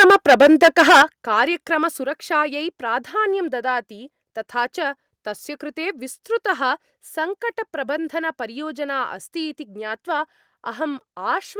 कार्यक्रमप्रबन्धकः कार्यक्रमसुरक्षायै प्राधान्यं ददाति तथा च तस्य कृते विस्तृतः सङ्कटप्रबन्धनपरियोजना अस्ति इति ज्ञात्वा अहम्